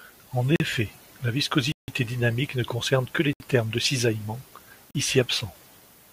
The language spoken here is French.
En effet la viscosité dynamique ne concerne que les termes de cisaillement, ici absents.